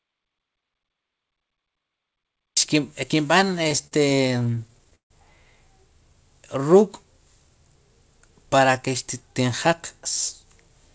ixk xikinb'an este ruk' para ke xtinjaq